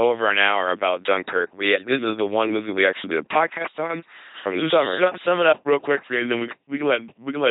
over an hour about Dunkirk. We this movie. is the one movie we actually did a podcast on from the so summer. Su- sum it up real quick for you, and then we we can let we can let